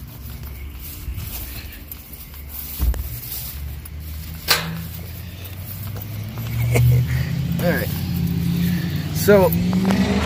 All right. So